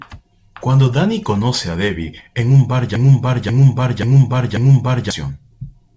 Cuando Danny conoce a Debbie en un bar relación.